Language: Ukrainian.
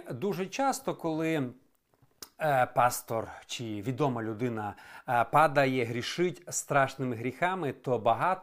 дуже часто, коли е, Пастор чи відома людина е, падає, грішить страшними гріхами, то багато